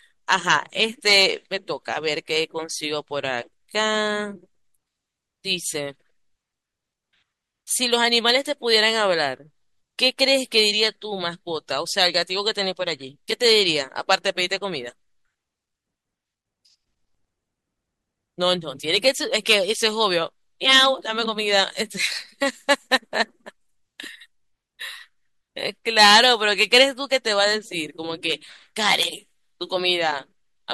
Ajá, este me toca a ver qué consigo por acá. Dice, si los animales te pudieran hablar, ¿qué crees que diría tu mascota? O sea, el gatito que tenés por allí. ¿Qué te diría? Aparte de pedirte comida. No, no, tiene que, su- es que eso es obvio. Miau, dame comida. Este, eh, Claro, pero ¿qué crees tú que te va a decir? Como que, Karen, tu comida.